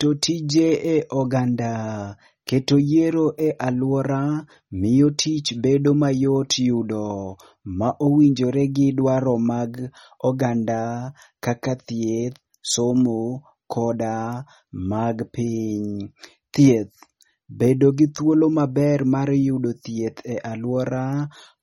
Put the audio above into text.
tije e oganda, keto yiero e aluora miyo tich bedo mayot yudo, ma owinjore gi dwaro mag oganda kaka thieth ,somo koda mag piny. Thieth, bedo gi thuolo maber mar yudo thieth e aluora